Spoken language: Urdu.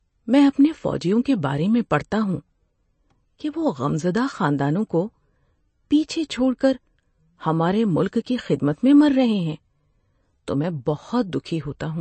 میں اپنے فوجیوں کے بارے میں پڑھتا ہوں کہ وہ غمزدہ خاندانوں کو پیچھے چھوڑ کر ہمارے ملک کی خدمت میں مر رہے ہیں تو میں بہت دکھی ہوتا ہوں۔